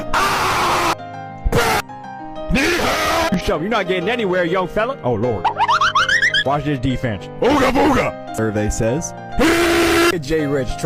Ah! Need help. You show. You're not getting anywhere, young fella. Oh, Lord. Watch this defense. Ooga booga. Survey says. J Rich